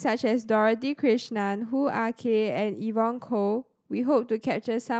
such as Dorothy Krishnan Hoo Ah Kay and Evon Kow we hope to capture some